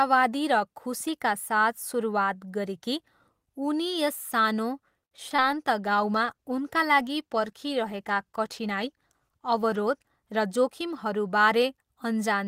आशावादी र खुसीका साथ सुरुवात गरेकी, उनी यस सानो, शान्त गाउँमा उनका लागि पर्खिरहेका कठिनाइ, अवरोध र जोखिमहरूबारे अनजान